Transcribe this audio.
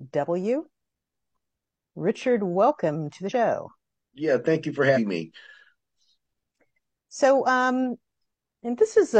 W. Richard, welcome to the show. Yeah, thank you for having me. So, um, and this is